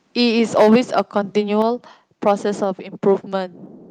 it is always a continual process of improvement